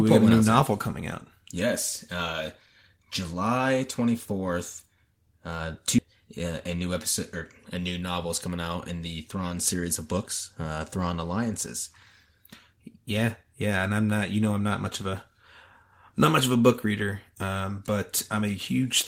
we new novel coming out. Yes, uh, July twenty fourth, uh, Yeah, uh, a new episode or a new novel is coming out in the Thrawn series of books, uh, Thrawn Alliances. Yeah, yeah, and I'm not. You know, I'm not much of a not much of a book reader, um, but I'm a huge